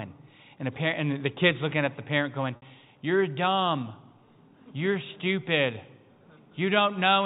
And, a parent, and the kid's looking at the parent going, You're dumb. You're stupid. You don't know